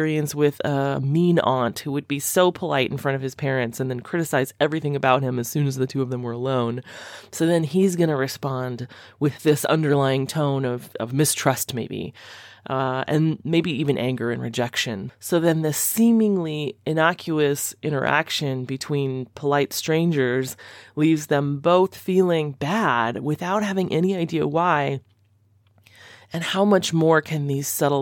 experience with a me mean aunt who would be so polite in front of his parents and then criticize everything about him as soon as the two of them were alone. So then he's going to respond with this underlying tone of, of mistrust, maybe. Uh, and maybe even anger and rejection. So then, this seemingly innocuous interaction between polite strangers leaves them both feeling bad without having any idea why, and how much more can these subtle